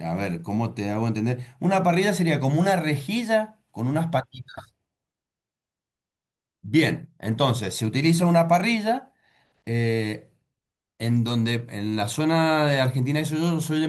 a ver, ¿cómo te hago entender? Una parrilla sería como una rejilla con unas patitas. Bien, entonces se utiliza una parrilla eh, en donde, en la zona de Argentina, eso yo soy de